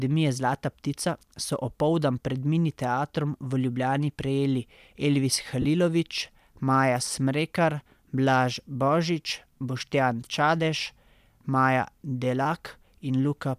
akademije zlata ptica so opoldan pred Mini teatrom v Ljubljani prejeli Elvis Halilović, Maja Smrekar, Blaž Božič, Boštjan Čadež, Maja Delak in Luka